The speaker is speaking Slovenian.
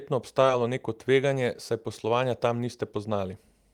verjetno obstajalo neko tveganje, saj poslovanja tam niste poznali?